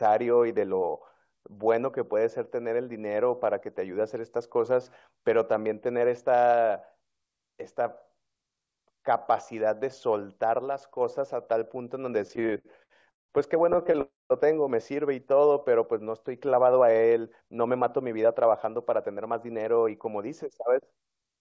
necesario y de lo bueno que puede ser tener el dinero para que te ayude a hacer estas cosas, pero también tener esta, esta capacidad de soltar las cosas a tal punto en donde decir, pues qué bueno que lo tengo, me sirve y todo, pero pues no estoy clavado a él, no me mato mi vida trabajando para tener más dinero y como dices, ¿sabes?